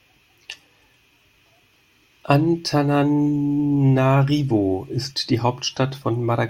Antananarivo ist die Hauptstadt von